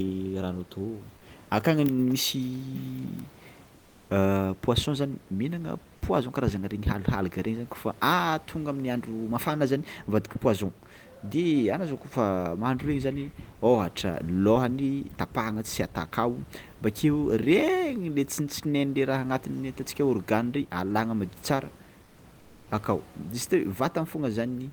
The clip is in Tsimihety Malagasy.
raha tô akagny misy poisson zany mihinagna poison karazany algue algue regny zany kôfa tônga amin'ny andro mafana zany mivadika poison dia are kôfa mahandro regny zany ôhatra lôhany tapahagna tsy ata akao bakeo regny tsinaintsinaingny le raha angatiny ataontsika organe regny alagna madio tsara akao juste vatany fôgna zany